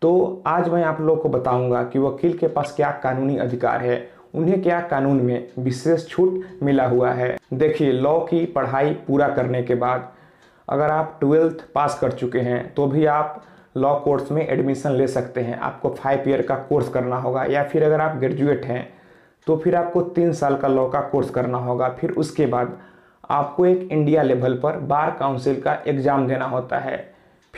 तो आज मैं आप लोग को बताऊंगा कि वकील के पास क्या कानूनी अधिकार है उन्हें क्या कानून में विशेष छूट मिला हुआ है देखिए लॉ की पढ़ाई पूरा करने के बाद अगर आप ट्वेल्थ पास कर चुके हैं तो भी आप लॉ कोर्स में एडमिशन ले सकते हैं आपको फाइव ईयर का कोर्स करना होगा या फिर अगर आप ग्रेजुएट हैं तो फिर आपको तीन साल का लॉ का कोर्स करना होगा फिर उसके बाद आपको एक इंडिया लेवल पर बार काउंसिल का एग्ज़ाम देना होता है